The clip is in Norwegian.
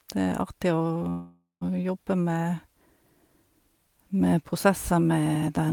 Det er artig å jobbe med med prosesser med der